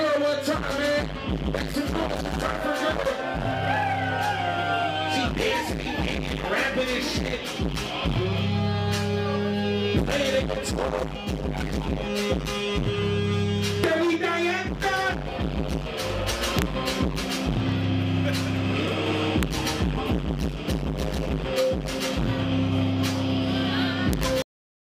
one time, man. a She dancing, rapping and shit. Playing the guitar. Diana.